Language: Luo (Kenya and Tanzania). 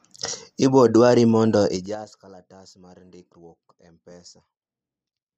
ibo dwari mondo ijas kalatas mar ndikruok mpesa